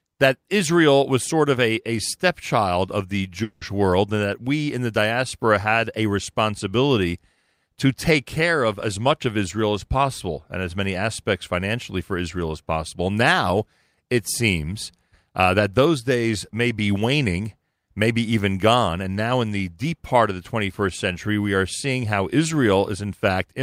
that Israel was sort of a, a stepchild of the Jewish world, and that we in the diaspora had a responsibility to take care of as much of Israel as possible and as many aspects financially for Israel as possible. Now it seems uh, that those days may be waning maybe even gone. And now, in the deep part of the 21st century, we are seeing how Israel is, in fact,